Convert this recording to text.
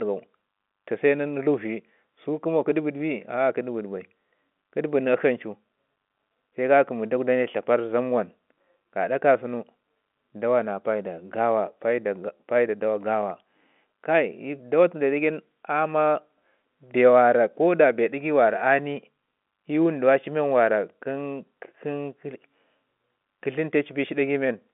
ɗigau ta se nin rukshi so kəmo kə dəbəɗ bi kə ɗəbəd aa kə ɗəɓəɗ bai. Kə dəbəd akshi wamu se ka kəmi dagusdu ne tlaparr zam wam gaɗa kasenu dawa na paida gawa paida, paida dawa gawa. Kai dawa da ri dagui nin a ma bee wara ko ɗa bee dagai wara ani ii wunduwa ci men wara kən- kə-kə-kə dləmle gəshi dagai ment